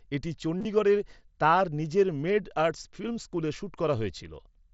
এটি চন্ডীগড়ের তার নিজের মেড আর্টস ফিল্ম স্কুলে শ্যুট করা হয়েছিল।